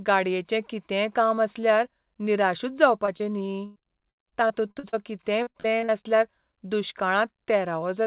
गाडयेचें कितेंय काम आयल्यार निराशूच जावपाचें न्ही, तातूंत तुजो कितेंय प्लॅन आसल्यार दुश्काळांत तेरावो